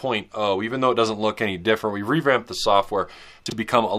2.0, even though it doesn't look any different. We revamped the software to become a